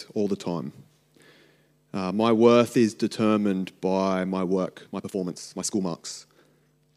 all the time. Uh, my worth is determined by my work, my performance, my school marks.